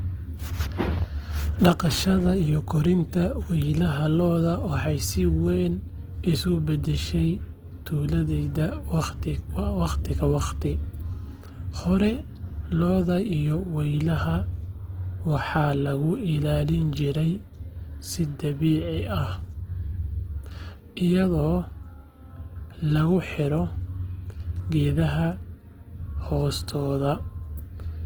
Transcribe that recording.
Dhaqashada iyo korinta waylaha lo’da waxay si weyn isugu beddeshay tuuladayda waqti ka waqti. Hore lo’da iyo waylaha waxaa lagu ilaalin jiray si dabiici ah, iyadoo lagu xiro geedaha hoostooda